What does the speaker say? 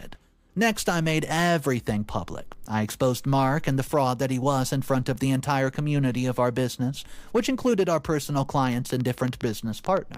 Next, I made everything public. I exposed Mark and the fraud that he was in front of the entire community of our business, which included our personal clients and different business partners.